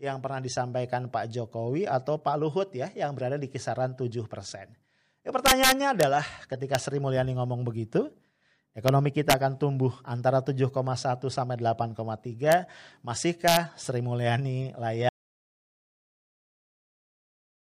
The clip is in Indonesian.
yang pernah disampaikan Pak Jokowi atau Pak Luhut ya yang berada di kisaran 7 persen. Ya, pertanyaannya adalah ketika Sri Mulyani ngomong begitu, ekonomi kita akan tumbuh antara 7,1 sampai 8,3. Masihkah Sri Mulyani layak